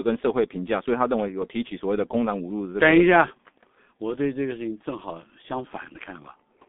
跟社会评价，所以他认为有提起所谓的公然侮辱的。这个。等一下，我对这个事情正好相反的看法。